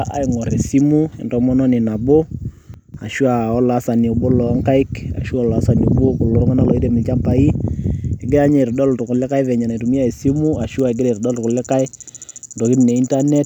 aing'or esimu entomononi nabo, ashu olaasani obo loonkaik, loirem ilchampai. egira ninye aitodol ilkulikae venye naitumia esimu ashu egira aitodol ilkulikae intokitin,e internet.